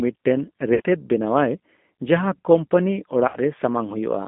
ᱢᱤᱫᱴᱮᱱ ᱨᱮᱛᱮᱫ ᱵᱮᱱᱟᱣᱟᱭ, ᱡᱟᱦᱟᱸ ᱠᱳᱢᱯᱟᱱᱤ ᱚᱲᱟᱜ ᱨᱮ ᱥᱟᱢᱟᱝ ᱦᱩᱭᱩᱜᱼᱟ